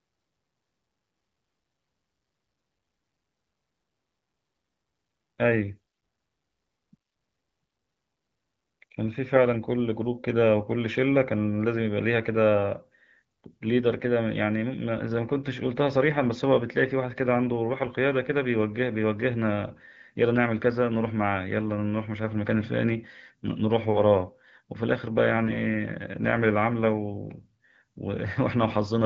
ايوه كان في فعلا كل جروب كده وكل شله كان لازم يبقى ليها كده ليدر كده يعني م- زي ما كنتش قلتها صريحا بس هو بتلاقي في واحد كده عنده روح القيادة كده بيوجه بيوجهنا يلا نعمل كذا نروح معاه يلا نروح مش عارف المكان الفلاني ن- نروح وراه وفي الآخر بقى يعني نعمل العملة و... و... واحنا وحظنا